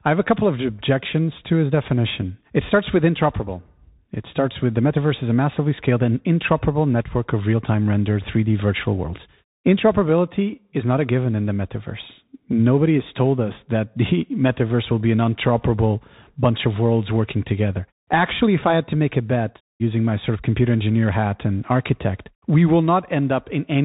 I have a couple of objections to his definition. It starts with interoperable. It starts with the metaverse is a massively scaled and interoperable network of real time rendered 3D virtual worlds. Interoperability is not a given in the metaverse. Nobody has told us that the metaverse will be an interoperable bunch of worlds working together. Actually, if I had to make a bet using my sort of computer engineer hat and architect, we will not end up in